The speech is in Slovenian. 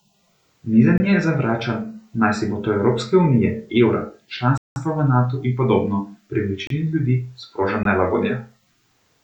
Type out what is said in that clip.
Nizanje zavračanj, najsi bo to Evropske unije, evra, članstva v Natu in podobno, pri večini ljudi sproža nelagodje.